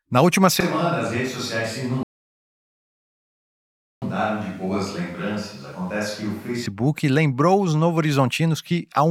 Na última semana, as redes sociais se inundaram de boas lembranças. Acontece que o Facebook lembrou os novo-horizontinos que, há um